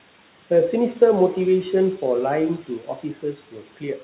her sinister motivation for lying to officers were clear